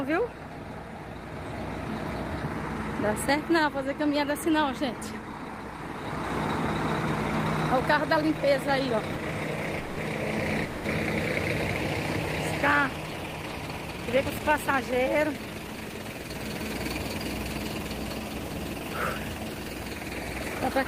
viu? Dá certo não, fazer caminhada assim não, gente. Olha o carro da limpeza aí, ó. Esse carro. Vê com os passageiros. Dá pra